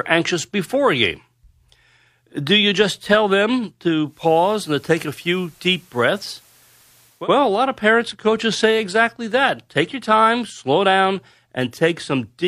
anxious before a game? do you just tell them to pause and to take a few deep breaths? Well, a lot of parents and coaches say exactly that. Take your time, slow down, and take some